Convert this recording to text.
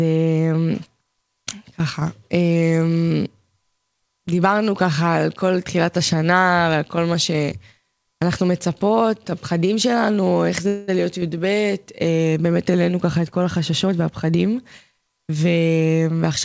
אה, ככה, אה, דיברנו ככה על כל תחילת השנה ועל כל מה שאנחנו מצפות, הפחדים שלנו, איך זה להיות י"ב, אה, באמת העלינו ככה את כל החששות והפחדים. ו... ועכשיו